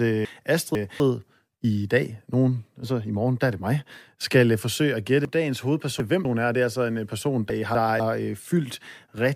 øh, Astrid i dag, nogen, altså i morgen, der er det mig, skal øh, forsøge at gætte, hvem dagens hovedperson er. Det er altså en øh, person, der har fyldt